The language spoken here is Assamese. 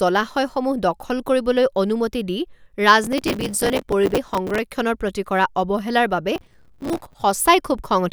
জলাশয়সমূহ দখল কৰিবলৈ অনুমতি দি ৰাজনীতিবিদজনে পৰিৱেশ সংৰক্ষণৰ প্ৰতি কৰা অৱহেলাৰ বাবে মোক সঁচাই খুউব খং